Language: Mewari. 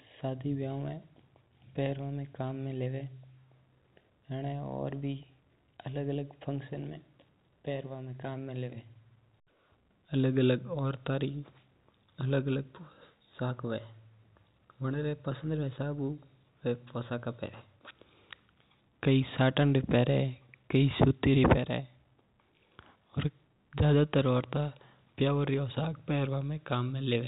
शादी व्याव में पेरवा में काम लेवे। अलग-अलग औरता री अलग-अलग पोशाका हवे और औरता अपनी पसंद रे हिसाब हुं पोशाका बनवावे और पैर।